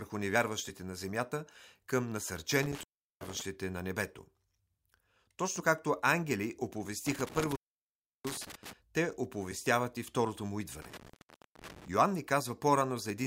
върху невярващите на земята към насърчението вярващите на небето. Точно както ангели оповестиха те оповестяват и второто му идване. Йоанн ни казва по-рано за един